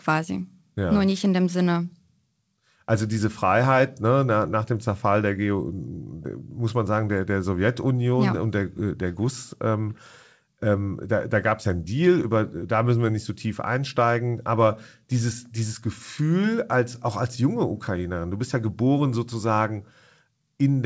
quasi. Ja. Nur nicht in dem Sinne. Also diese Freiheit ne, nach dem Zerfall der Geo, muss man sagen, der, der Sowjetunion ja. und der, der GUS, ähm, ähm, da, da gab es ja einen Deal, über, da müssen wir nicht so tief einsteigen, aber dieses, dieses Gefühl, als, auch als junge Ukrainerin, du bist ja geboren sozusagen in